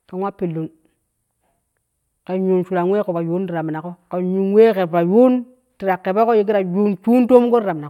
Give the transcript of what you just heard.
ke wa pillun kan yuun shuran ye ke bo yuun tita minago ken yuun wee kebo yuun ti ta kebogo yuun shooon toomgo tita minago.